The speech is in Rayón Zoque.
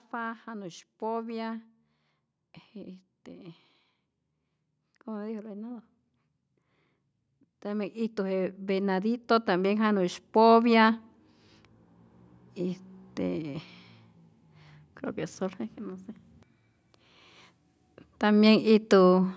janu'sy popya, este como se dice venado, jenä ijtu je venadito tambien janusy popya, este creo que solo eso no se, tambien ijtu